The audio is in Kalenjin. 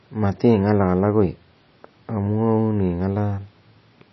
mating'alal agoi amuoun ing'alal